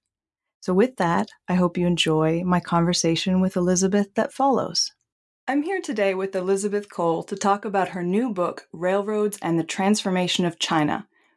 So, with that, I hope you enjoy my conversation with Elizabeth that follows. I'm here today with Elizabeth Köll to talk about her new book, Railroads and the Transformation of China.